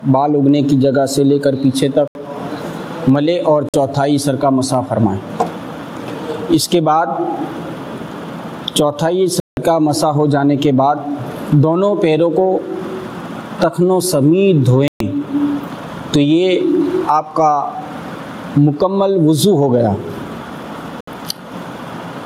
बाल उगने की जगह से लेकर पीछे तक मले और चौथाई सर का मसा फरमाएं इसके बाद चौथाई सर का मसा हो जाने के बाद दोनों पैरों को तखनों समीत धोएं तो ये आपका मुकम्मल वज़ू हो गया